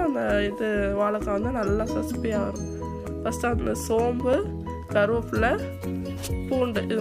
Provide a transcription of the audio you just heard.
தான் அந்த இது வாழைக்காய் வந்து நல்லா சசிப்பியாக வரும் ஃபஸ்ட்டு அந்த சோம்பு கருவேப்பிலை பூண்டு இது